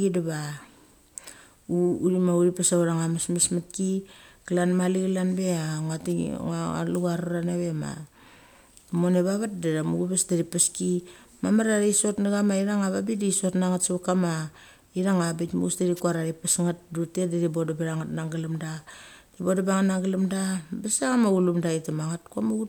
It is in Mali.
chi diva, uthi pes autha ngama mes metki. Klan mali chalan be a ngua lu chama rura nave ma moni vevet de muccheves de chi pes ki. Mamar ia chi sot nechama uthang ava bik de sot na ngnet semek kama thang avabik mucheves de chi kuar a chi pes nget de ut te de uthi bodem btha nget na galum da. Thi bodum ba nget na galam da abes chama chulum da chi tem manget. Ko ma ut